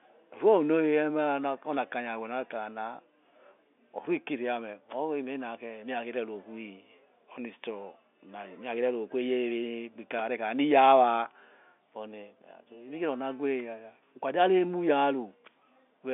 hapo haruoni oya awenonakaya merakherero khuwe onistore nari merakhero khueyawe nigbika nia nari wa woni hazi hemi kheroma guewe ukhadareme uyaru weh